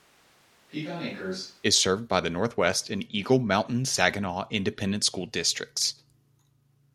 Pecan Acres is served by the Northwest and Eagle Mountain-Saginaw Independent School Districts.